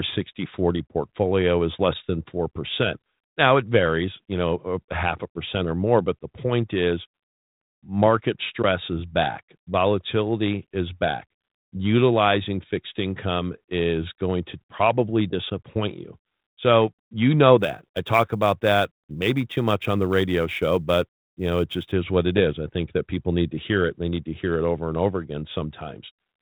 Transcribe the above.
a 60 40 portfolio is less than 4%. Now it varies, you know, a half a percent or more, but the point is market stress is back, volatility is back utilizing fixed income is going to probably disappoint you. So you know that. I talk about that maybe too much on the radio show, but you know, it just is what it is. I think that people need to hear it. They need to hear it over and over again sometimes.